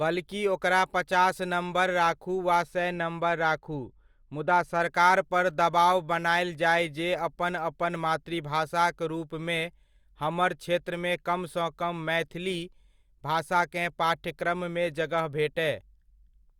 बल्कि ओकरा पचास नम्बर राखु वा सए नम्बर राखु, मुदा, सरकारपर दबाव बनायल जाय जे अपन अपन मातृभाषाक रूपमे हमर क्षेत्रमे कमसँ कम मैथिली भाषाकेँ पाठ्यक्रममे जगह भेटय।